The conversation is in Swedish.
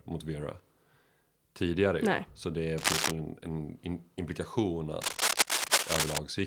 mot Vera tidigare. Nej. Så det finns väl en, en, implikation att överlag så